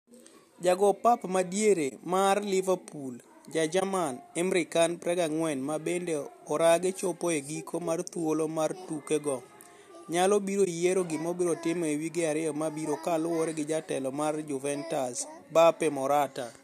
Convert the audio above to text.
Ja go pap madiere mar Liverpool ja jerman Emre Can, 24, ma bende orage chopo e giko mar thuolo mar tuke go onyalo biro yiero gima obiro timo e wige ariyo mabirokaluore gi jatelo mar Juventus Beppe Marotta.